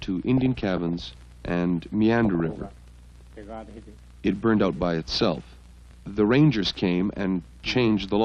to Indian Cabins and Meander River. It burned out by itself the Rangers came and changed the